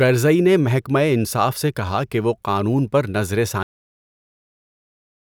کرزئی نے محکمہ انصاف سے کہا کہ وہ قانون پر نظر ثانی